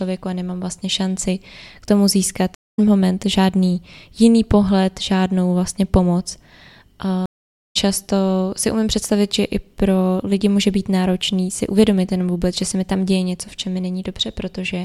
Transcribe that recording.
člověku a nemám vlastně šanci k tomu získat ten moment žádný jiný pohled, žádnou vlastně pomoc. Um, často si umím představit, že i pro lidi může být náročný si uvědomit jenom vůbec, že se mi tam děje něco, v čem mi není dobře, protože